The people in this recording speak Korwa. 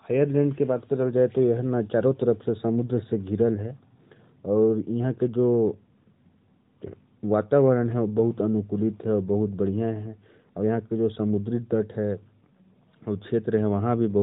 आयरलैंड चारों तरफ से समुद्री तट से घिरा हुआ है। यहां भी बहुत पर्यटक आते हैं, और